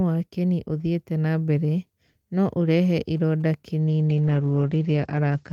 wa kĩni ũthiĩte na mbere, no ũrehe ironda kĩni-inĩ na ruo rĩrĩa arakanda